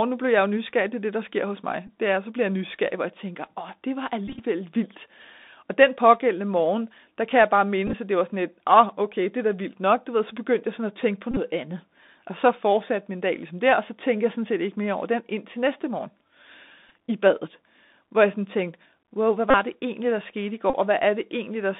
nu blev jeg jo nysgerrig, det er det, der sker hos mig. Det er, så bliver jeg nysgerrig, hvor jeg tænker, åh, det var alligevel vildt. Og den pågældende morgen, der kan jeg bare minde, at det var sådan et, åh, oh, okay, det er da vildt nok, du ved, så begyndte jeg sådan at tænke på noget andet. Og så fortsatte min dag ligesom der, og så tænkte jeg sådan set ikke mere over den indtil næste morgen i badet, hvor jeg sådan tænkte, wow, hvad var det egentlig, der skete i går, og hvad er det egentlig, der